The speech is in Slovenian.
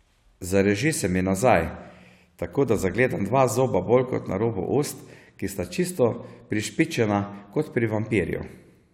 Zareži se mi nazaj, tako da zagledam dva zoba bolj na robu ust, ki sta čisto prišpičena, kot pri vampirju.